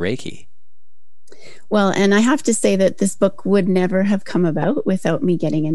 Reiki. Well, and I have to say that this book would never have come about without me getting